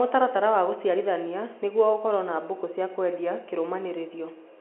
mũtaratara wa gũshiarana nĩguo ũkorwo na mbũkũ cia kwendia kĩrũmanĩrĩrio